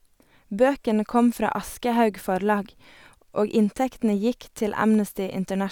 Bøkene kom fra Aschehoug Forlag, og inntektene gikk til Amnesty